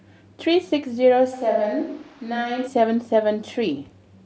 three six zero seven nine seven seven three